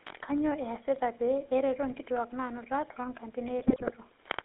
Kainyoo eesitai pee ereto nkituak naanuta toonkampin eretoto?